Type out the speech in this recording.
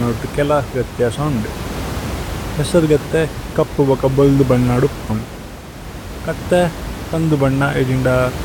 നൌത് കേല വ്യഥ്യ സോഉന്ദു। ഹേസര്ഗഥേ കപ് ബോക ബല്ദു ബന്ന ദുപ്പുന് കഥേ। കന്ദു ബന്ന ഏജിന്ദ